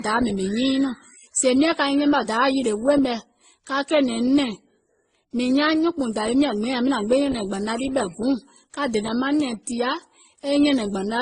dayȧ ɓèmè nyiiuŋ nɔɔ̀ŋ, sèè miȧŋ kaiŋ yɛmɛ̀ dayȧ yìlè way mɛ̀, ka kɛ̀ɛ̀nɛ̀ŋ nɛ̀ŋ mìŋ nyaaŋ nyuùnkpùuŋ dawiim nyȧŋ gbiŋ e nyɛ̀nɛ̀ŋ gbana lii ɓɛ̀ guùŋ, ka dènȧŋ manɛ̀ŋ tìa weè nyiŋ, ka nyùnȧŋ